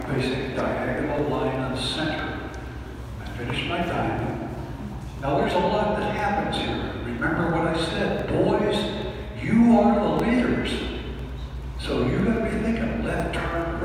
facing diagonal line on center. I finished my diamond. Now there's a lot